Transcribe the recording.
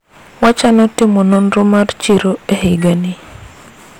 wachano timo nonro mar chiro e higani